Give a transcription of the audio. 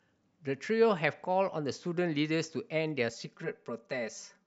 the trio have called on the student leaders to end their street protest